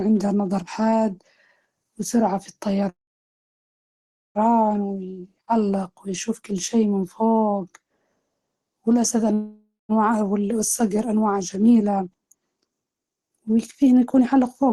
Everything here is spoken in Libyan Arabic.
عنده نظرة حادة، وسريع في الطيران، ويجدر يشوف كل شي من فوق، و و يحبوه الخليجيين، ويمكن يتراوح سعره في ال ملايين